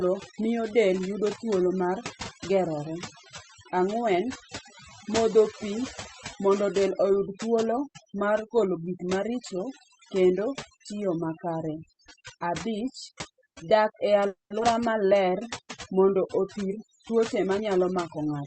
miyo del yudo thuolo mar gerore. Ang'wen, modho pi mondo del oyud thuolo mar golo gik maricho kendo tiyo makare. Abich, dak e alwora maler mondo othir tuoche manyalo mako ng'ato.